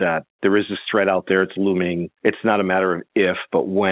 that there is this threat out there. It's looming. It's not a matter of if, but when.